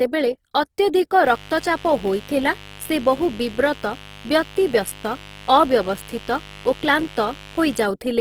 ସେତେବେଳେ ଅତ୍ୟଧିକ ରକ୍ତଚାପ ହୋଇଥିଲା ସେ ବହୁ ବିବ୍ରତ ବ୍ୟତିବ୍ୟସ୍ତ ଅବ୍ୟବସ୍ଥିତ ଓ କ୍ଳାନ୍ତ ହୋଇଯାଉଥିଲେ ।